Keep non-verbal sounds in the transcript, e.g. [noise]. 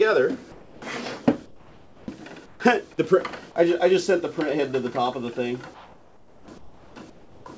together. [laughs] the print, I just, I just sent the print head to the top of the thing.